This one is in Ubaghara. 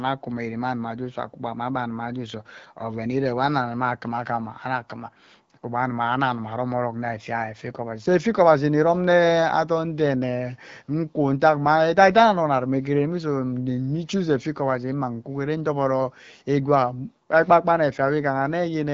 nne akwu kpa me erimeha anima juso anumajuso oro oven ive ne ani anuma kuma ke ma ani numa kuma ke Ama kwugba ani numa rom orok na ana rame so ivia ikobashi ni romne adon dene nkwu idak me edandan ano nna rume ke dene mme su nne shoose evia ikobashi mmang kwu ndoboro nnene igwagwa kwan kwan efia we igeha nneyen